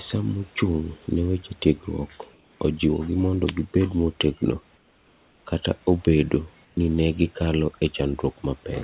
mochung' ne weche tiegruok ojiwo gi mondo gibed motegno kata obedo ne ne gikalo e chandruok mapek.